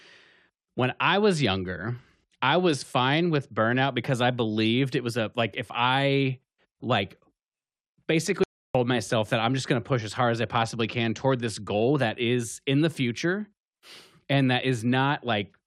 when I was younger, I was fine with burnout because I believed it was a like if I like basically told myself that I'm just going to push as hard as I possibly can toward this goal that is in the future and that is not like